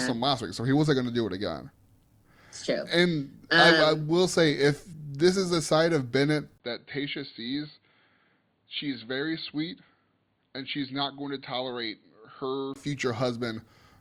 yeah. him last week, so he wasn't going to do it again. It's true. And um, I, I, um, will say, if this is the side of Bennett that Tayshia sees, she's very sweet, and she's not going to tolerate her future husband